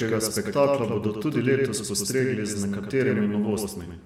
spektakla bodo tudi letos postregli z nekaterimi novostmi.